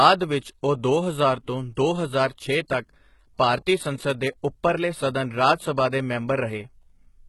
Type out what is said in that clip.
ਬਾਅਦ ਵਿੱਚ ਉਹ ਦੋ ਹਜ਼ਾਰ ਤੋਂ ਦੋ ਹਜ਼ਾਰ ਛੇ ਤੱਕ ਭਾਰਤੀ ਸੰਸਦ ਦੇ ਉਪਰਲੇ ਸਦਨ ਰਾਜ ਸਭਾ ਦੇ ਮੈਂਬਰ ਰਹੇ।